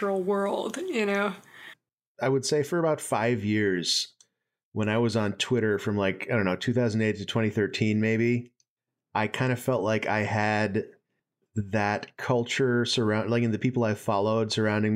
world, you know? I would say for about five years, when I was on Twitter from like, I don't know, 2008 to 2013, maybe, I kind of felt like I had that culture surround like in the people I followed surrounding